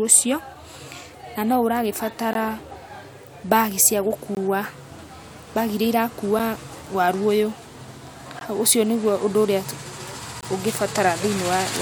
ũcio. Na no ũragĩbatara mbagi cia gũkua, mbagi iria irakua waru ũyũ. Ũcio nĩgũo ũndũ ũrĩa ũngĩbatara thĩinĩ wa